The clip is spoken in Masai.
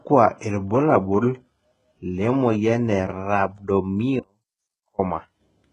kakua irbulabol le moyian e Rhabdomyosarcoma?